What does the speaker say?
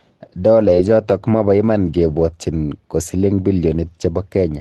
Dola ichotok maba iman ke bwotchin ko silling billionit chebo kenya